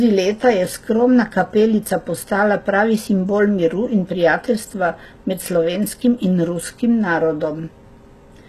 leta je skromna kapelica postala pravi simbol miru in prijateljstva med slovenskim in ruskim narodom.